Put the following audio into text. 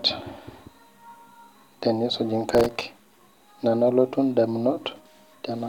enisuj inkaik ina nalotu ndamunot